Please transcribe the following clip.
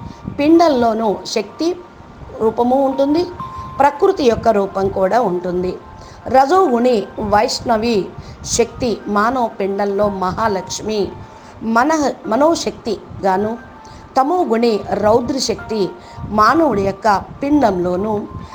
పిండల్లోనూ శక్తి రూపము ఉంటుంది ప్రకృతి యొక్క రూపం కూడా ఉంటుంది రజోగుణి వైష్ణవి శక్తి మానవ పిండంలో మహాలక్ష్మి మన మనోశక్తి గాను తమోగుణి రౌద్రశక్తి మానవుడి యొక్క పిండంలోనూ